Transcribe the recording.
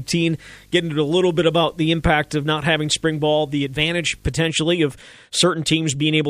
19. Get into a little bit about the impact of not having spring ball, the advantage potentially of certain teams being able